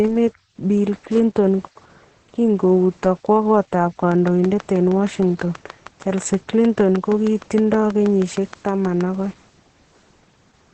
emet Bill Clinton kinkouuto kwo kootab kandoindet en Washington, Chelsea Clinton kokitindo kenyisiek 12